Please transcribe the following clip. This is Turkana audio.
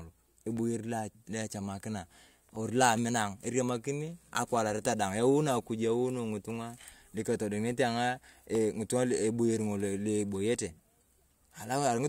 ngolo. Eboyor laaa loechamakina, kori loamina aangaa eriamakiniiii ngakwaleretaa daang wuuni akujuu wauni ngitung’a loakitodo ng’wete aang’aaa itwaaa eboyor ngolo loa iboyote alaa alu